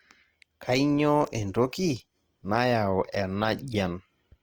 kainyioo entoki nayau enajian?